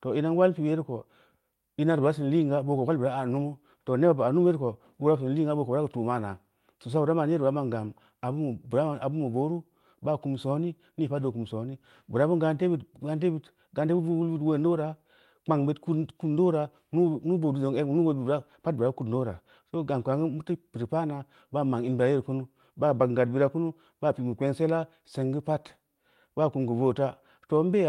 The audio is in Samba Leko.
too ina a wal pii bu yere ko, m̄a reu bura sin liin ga, boo ko wal bura a’n lumu, too neba bu aa lumu reu ko boowa bu reu sin liin ga, boo ko bara tu’ ma’na, fusa buro ma’n yare gan bura ma’n obin be booni, baa kuru sooni, nii bad oo fum sooni, buda bin gante wal bin bid uleu’n neu aueura, kpang bid kudu teu meura, nuu-bood zong egu bu bira pad bura kud feu uuera, kam geu muteu pireu paana ban ma’n in bira yee kunu, baa bagn gad bira kunu, baa pī’ bu kpengsela seng geu pad, baa kun geu boo to, foo a beya